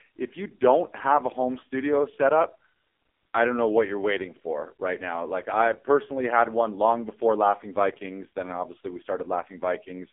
if you don't have a home studio set up, I don't know what you're waiting for right now. Like I personally had one long before Laughing Vikings. Then obviously we started Laughing Vikings